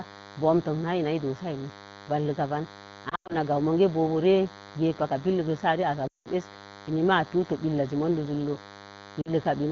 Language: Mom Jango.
bowu tosəsi na t n. ē dosa'i ni. Ama ma̱o̱ gawu monke bo̱o̱ re nok paka̱ billək reyakə a bo̱o̱ belik ka belin modo'o zu'uo